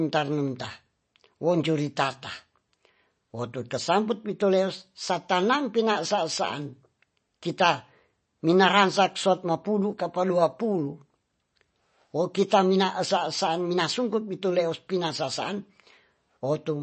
tarnem ta wong curita ta wo tu kesampet wi tuleos sa tanam pina asa asaan kita minarasat soap mapudu kapa dua pulu wo kita minaasa asaan mina sungkut mi tuleos pina asa asaan o tum